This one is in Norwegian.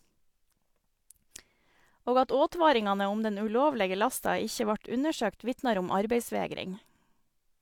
Og at åtvaringane om den ulovlege lasta ikkje vart undersøkt, vitnar om arbeidsvegring.